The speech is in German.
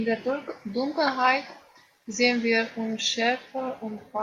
der Dunkelheit sehen wir unschärfer und